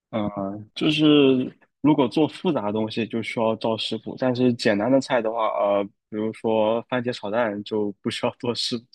嗯、就是如果做复杂的东西，就需要找食谱；但是简单的菜的话，呃，比如说番茄炒蛋，就不需要做食，